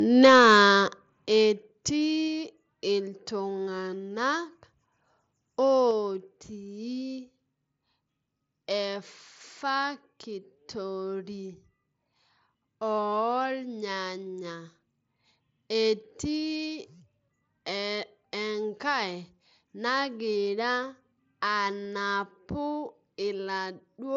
naa etii iltunganak otii efakitori ornyanya , etii enkae nagira anapu iladuo